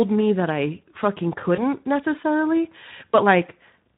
me that I fucking couldn't necessarily, but like